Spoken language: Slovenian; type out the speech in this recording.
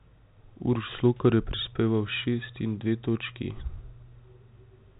Uroš Slokar je prispeval šest in dve točki.